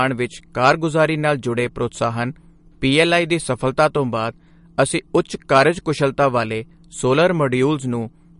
ਵਿੱਚ ਕਾਰਗੁਜ਼ਾਰੀ ਨਾਲ ਜੁੜੇ ਪ੍ਰੋਤਸਾਹਨ ਪੀਐੱਲਆਈ ਦੀ ਸਫ਼ਲਤਾ ਤੋਂ ਬਾਅਦ, ਅਸੀਂ ਉੱਚ ਕਾਰਜਕੁਸ਼ਲਤਾ ਵਾਲੇ ਸੋਲਰ ਮੌਡਿਊਲਜ਼ ਨੂੰ